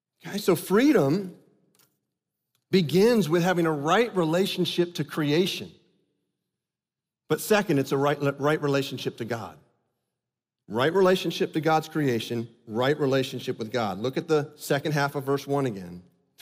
Okay, so freedom begins with having a right relationship to creation. But second, it's a right, right relationship to God. Right relationship to God's creation, right relationship with God. Look at the second half of verse 1 again